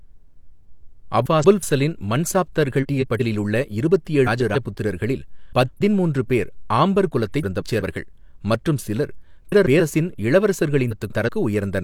அபுல் ஃபாசலின் மன்சாப்தர்கள் பட்டியலில் உள்ள இருபத்தி ஏழு ராஜபுத்திரர்களில், பதின்மூன்று பேர் ஆம்பர் குலத்தைச் சேர்ந்தவர்கள் மற்றும் சிலர் பேரரசின் இளவரசர்களின் தரத்துக்கு உயர்ந்தனர்.